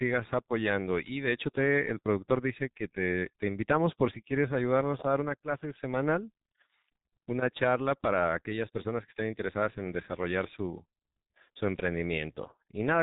sigas apoyando. Y de hecho, te, el productor dice que te, te invitamos por si quieres ayudarnos a dar una clase semanal, una charla para aquellas personas que estén interesadas en desarrollar su su emprendimiento. Y nada,